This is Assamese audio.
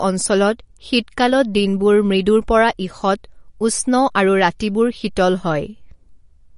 অঞ্চলত শীতকালত দিনবোৰ মৃদুৰ পৰা ঈষৎ উষ্ণ আৰু ৰাতিবোৰ শীতল হয়।